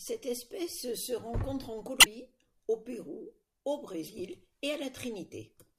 Cette espèce se rencontre en Colombie, au Pérou, au Brésil et à la Trinité.